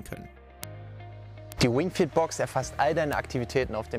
können. Die wingfield box erfasst all deine Aktivitäten auf dem